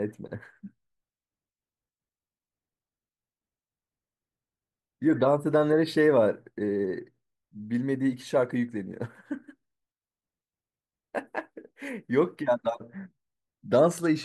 etme. Yok dans edenlere şey var. e, bilmediği iki şarkı yükleniyor. Yok ya Dansla